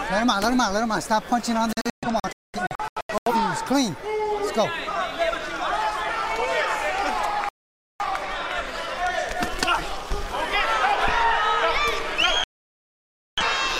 Let him out, let him out, let him out. Stop punching on the hip. Come on, keep it clean. Both of you, clean. Let's go.